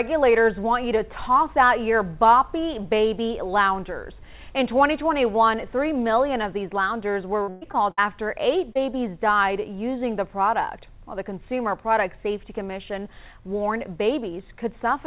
regulators want you to toss out your boppy baby loungers. In 2021, 3 million of these loungers were recalled after eight babies died using the product. While well, the Consumer Product Safety Commission warned babies could suffocate.